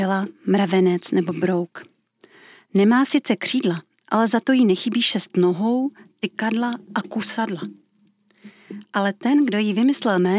včela, mravenec nebo brouk. Nemá sice křídla, ale za to jí nechybí šest nohou, tykadla a kusadla. Ale ten, kdo jí vymyslel jméno,